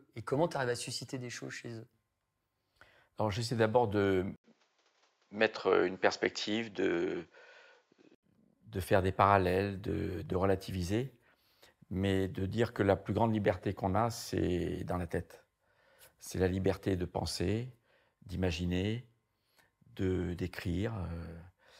Et comment tu arrives à susciter des choses chez eux Alors j'essaie d'abord de mettre euh, une perspective, de, faire des parallèles, de relativiser, mais de dire que la plus grande liberté qu'on a, c'est dans la tête. C'est la liberté de penser, d'imaginer, de d'écrire. Euh,